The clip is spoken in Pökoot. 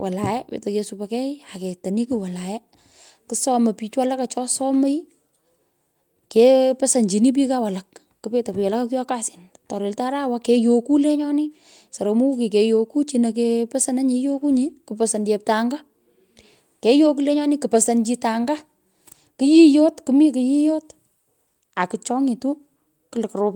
wolaye petei kessopoi kei, ake toni, kigh wolaye, kusomoi pich walaka cho somoy, keposonchini piko walak kupeta walaka kwigho kasin, to reltoi arawa, keyoko lenyoni, soromu wiki, keyoku chino keposononyi, koposon cheptoanga, keyokwo lenyonii kupuson chito anya, kiyiyot, kumi kuyiyot aku chong’ito kulukwo